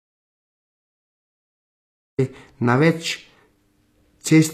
na več cestah